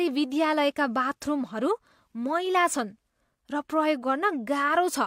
विद्यालयका बाथरुमहरू मैला छन् र प्रयोग गर्न गाह्रो छ।